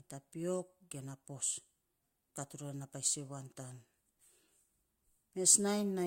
tapiok gena pos kat rora na painy sewan tan Mes nainy,